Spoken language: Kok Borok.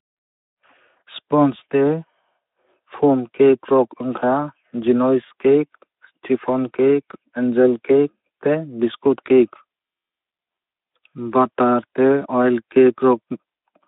Sponge tei foam cake rok wngkha genoise cake chiffon cake angel cake tei biscuit cake. Butter tei oil cake rok